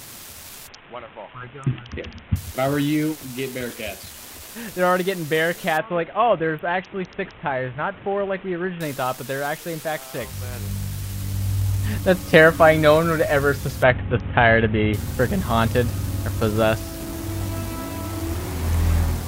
Wonderful. Oh my God. Yeah. If I were you, get Bearcats. They're already getting Bearcats. Like, oh, there's actually six tires, not four like we originally thought, but they're actually in fact six. Oh, That's terrifying. No one would ever suspect this tire to be freaking haunted or possessed.